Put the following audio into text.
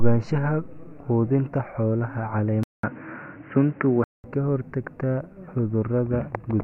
fogaanshaha quudinta xoolaha caleemaha suntu waxay ka hortagtaa cudurada